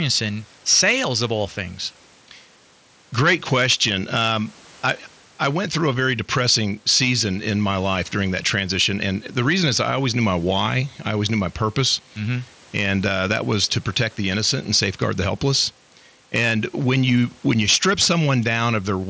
in, sales of all things? Great question. Um, I, I went through a very depressing season in my life during that transition. And the reason is I always knew my why, I always knew my purpose. Mm-hmm. And uh, that was to protect the innocent and safeguard the helpless. And when you when you strip someone down of their